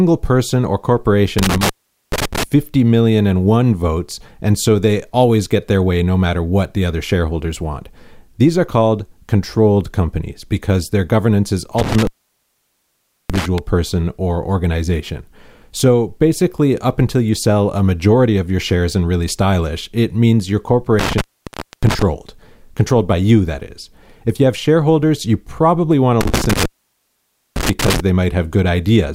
person or corporation 50 million and one votes, and so they always get their way no matter what the other shareholders want. These are called controlled companies because their governance is person or organization. So basically, up until you sell a majority of your shares in Really Stylish, it means your corporation controlled. Controlled by you, that is. If you have shareholders, you probably want to they might have good ideas,